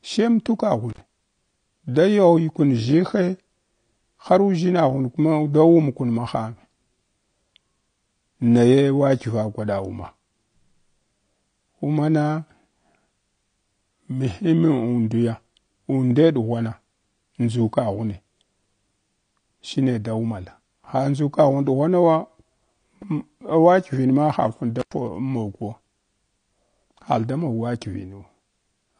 shemtukaghun da uan kun ʒshihe har uʒshenaghun kuma da womkun mahang naye walqva gwada wuma umana muhinaundiya unda ɗghwan ndʒukaghune shine da wumala ha ndʒikaghum ɗughwanawa wa wakivinma hakun dagor moguwa har damog wakivanu.